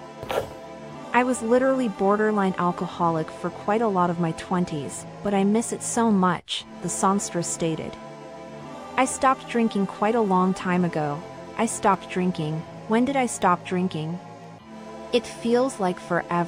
I was literally borderline alcoholic for quite a lot of my 20s, but I miss it so much, the songstress stated. I stopped drinking quite a long time ago. I stopped drinking. When did I stop drinking? It feels like forever.